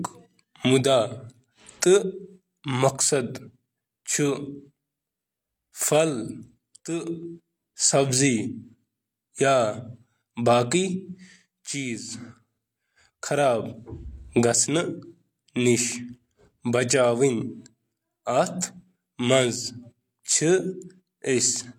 کَمہِ مقصدٕچ کٲم چھِ کران؟ ریفریجریٹرُک بُنیٲدی مقصد چُھ بیکٹیریل ہٕنٛز نشوونما کم کٔرِتھ